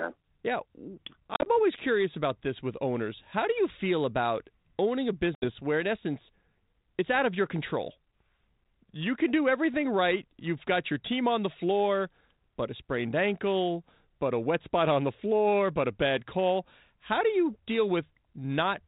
guys. Yeah, I'm always curious about this with owners. How do you feel about owning a business where, in essence, it's out of your control? You can do everything right. You've got your team on the floor, but a sprained ankle, but a wet spot on the floor, but a bad call. How do you deal with not